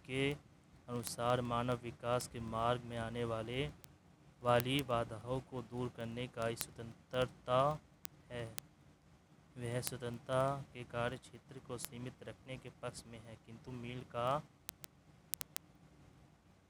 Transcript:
उसके अनुसार मानव विकास के मार्ग में आने वाले वाली बाधाओं को दूर करने का स्वतंत्रता है वह स्वतंत्रता के कार्य क्षेत्र को सीमित रखने के पक्ष में है किंतु मील का